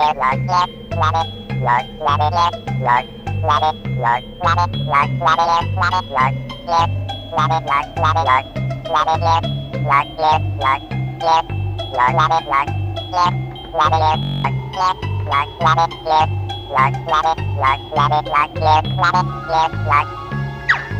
love it, Cầm vô